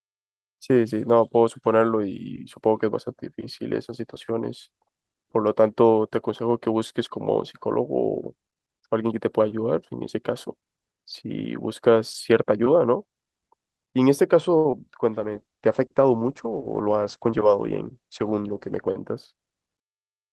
Sí, sí, no, puedo suponerlo y supongo que es bastante difícil esas situaciones. Por lo tanto, te aconsejo que busques como psicólogo o alguien que te pueda ayudar en ese caso, si buscas cierta ayuda, ¿no? Y en este caso, cuéntame, ¿te ha afectado mucho o lo has conllevado bien, según lo que me cuentas?